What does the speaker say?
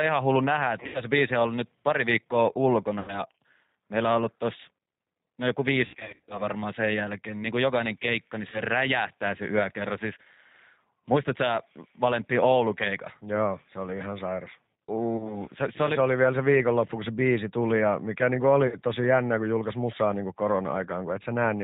ihan hullu nähdä, että mitä se biisi on ollut nyt pari viikkoa ulkona meillä on ollut tossa no joku viisi keikkaa varmaan sen jälkeen. Niin kuin jokainen keikka, niin se räjähtää se yökerro. Siis muistat sä Valentti Oulu keika? Joo, se oli ihan sairas. Uh, se, se, oli... se, oli... vielä se viikonloppu, kun se biisi tuli ja mikä niin kuin oli tosi jännä, kun julkaisi musaa niin kuin korona-aikaan, kun et sä näe niin